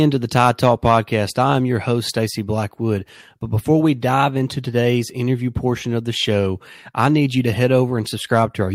into the Tide Talk podcast. I'm your host Stacy Blackwood. But before we dive into today's interview portion of the show, I need you to head over and subscribe to our